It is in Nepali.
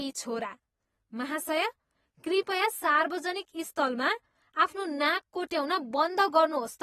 छोरा। महाशय, कृपया सार्वजनिक स्थलमा आफ्नो नाक कोट्याउन बन्द गर्नुहोस्